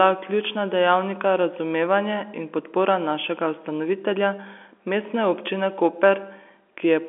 ključna dejavnika razumevanje in podpora našega ustanovitelja, Mestne občine Koper, ki je